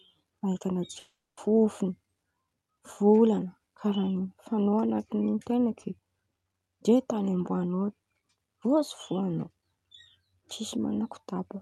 hiarentan̈a fôfon̈o, volan̈a karàha in̈y fa an̈ao an̈aty ny an-ten̈a ke ndre tan̈y tian̈ao omban̈ao roso fo an̈ao, tsisy manakotaba.